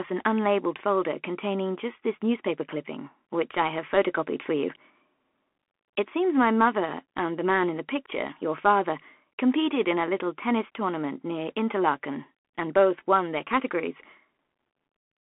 an unlabeled folder containing just this newspaper clipping, which I have photocopied for you. It seems my mother and the man in the picture, your father, competed in a little tennis tournament near Interlaken, and both won their categories.